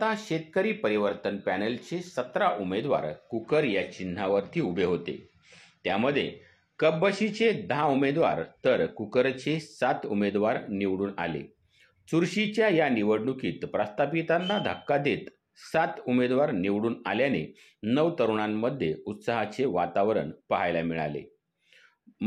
माता शेतकरी परिवर्तन पॅनलचे सतरा उमेदवार कुकर या चिन्हावरती उभे होते त्यामध्ये कब्बशीचे दहा उमेदवार तर कुकरचे सात उमेदवार निवडून आले चुरशीच्या या निवडणुकीत प्रस्थापितांना धक्का देत सात उमेदवार निवडून आल्याने नऊ तरुणांमध्ये उत्साहाचे वातावरण पाहायला मिळाले